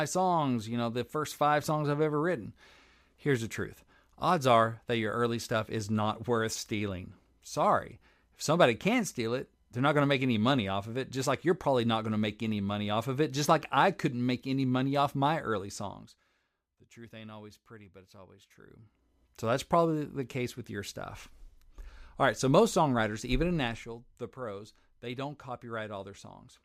songs? You know, the first five songs I've ever written. Here's the truth odds are that your early stuff is not worth stealing. Sorry. If somebody can steal it, they're not going to make any money off of it, just like you're probably not going to make any money off of it, just like I couldn't make any money off my early songs. The truth ain't always pretty, but it's always true. So that's probably the case with your stuff. All right, so most songwriters, even in Nashville, the pros, they don't copyright all their songs.